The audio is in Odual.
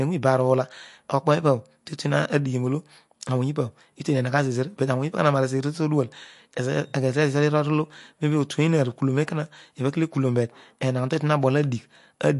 neba otueha ikulom ekena ebha kele eko ekuloso na but enaan tatu aboi adigh